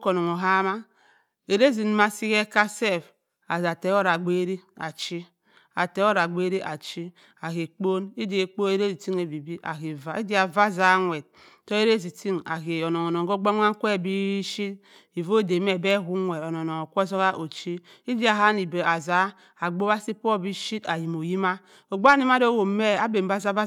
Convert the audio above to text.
oki onnong chamma erazi wa osi eke self atza tewott a abarri achi atte wott abarri a chi ebu- ap ekpon edi ekpon ting edi-dip edi va osa ewett atzuk, erazi ting a bha onnong oban-baak kwe be bipuyit evu da me be owon ewett onnong okkw zubha ochi ida uanni edaa asah akpowi asi poo bipuyit ayim-oyimma ogbu wani made owotto me ava